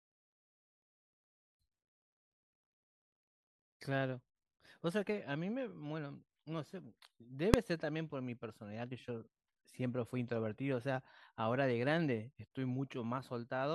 Claro. O sea que a mí me, bueno, no sé, debe ser también por mi personalidad que yo siempre fui introvertido, o sea, ahora de grande estoy mucho más soltado